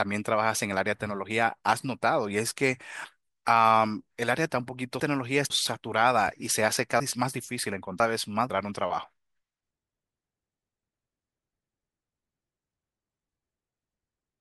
también trabajas en el área de tecnología has notado y es que am, el área de tecnología está un poquito saturada y se hace cada vez más, dis- más difícil encontrar un trabajo.